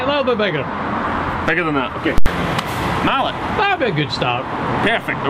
a little bit bigger. Bigger than that, okay. Mallet? That'd be a good start. Perfect,